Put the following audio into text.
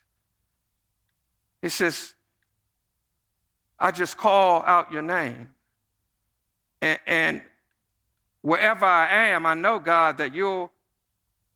He says, I just call out your name. And, and, wherever I am, I know, God, that you'll,